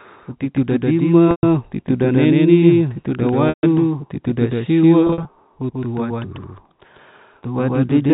hutitudadima, hutitudaneni, hutitudawadu, hutitudasiwa, hutuwaddu, hutuwaddudeidana,